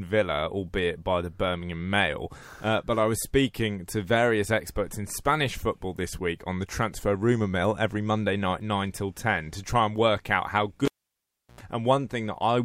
Villa, albeit by the Birmingham Mail. Uh, but I was speaking to various experts in Spanish football this week on the transfer rumour mill every Monday night, 9 till 10, to try and work out how good And one thing that I